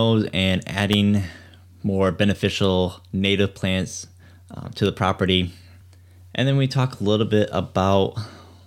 those and adding more beneficial native plants uh, to the property and then we talk a little bit about